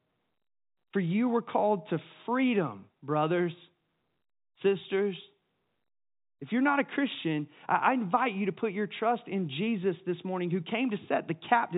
For you were called to freedom, brothers, sisters. If you're not a Christian, I invite you to put your trust in Jesus this morning, who came to set the captives